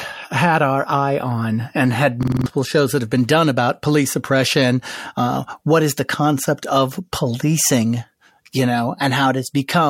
had our eye on and had multiple shows that have been done about police oppression. Uh, what is the concept of policing? You know, and how it has become